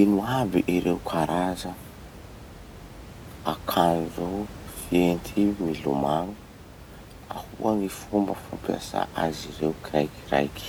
Ino iaby ireo karaza ankanjo fienty milomagno? Ahoa gny fomba fampiasà azy rey kiraikiraiky?